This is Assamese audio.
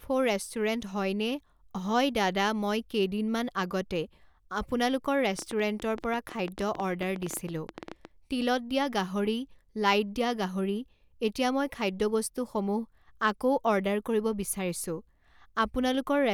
ৰেষ্টোৰেণ্ট হয়নে হয় দাদা মই কেইদিনমান আগতে আপোনালোকৰ ৰেষ্টুুৰেণ্টৰ পৰা খাদ্য অৰ্ডাৰ দিছিলোঁ তিলত দিয়া গাহৰি লাইত দিয়া গাহৰি এতিয়া মই খাদ্যবস্তুসমূহ আকৌ অৰ্ডাৰ কৰিব বিচাৰিছোঁ আপোনালোকৰ